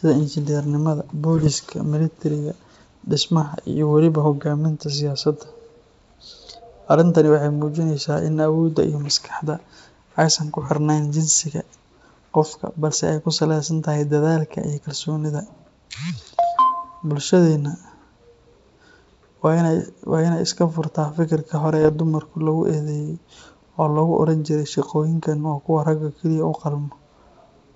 sida injineernimada, booliska, militariga, dhismaha, iyo weliba hogaaminta siyaasadda. Arrintani waxay muujinaysaa in awoodda iyo maskaxda aysan ku xirnayn jinsiga qofka balse ay ku saleysan tahay dadaalka iyo kalsoonida. Bulshadeenna waa inay iska furtaa fikirka hore ee dumarka lagu eedayay, oo lagu oran jiray shaqooyinkan waa kuwa raggu kaliya u qalmo.